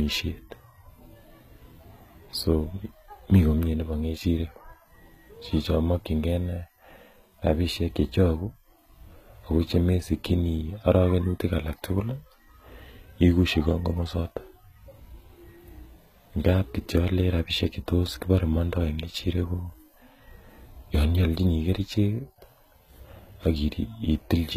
temisiet so mii komie nebo ng'echirek chichon mokyingee inei rapisiek chechogu ako chemesikyinii orokenutik alak tugul ih ikusyi kong komosoton ngap alen kityo rapisiek che tos kilenen mondoo en ng'echirek ko yon iolchinii kerichek ih ak itilchi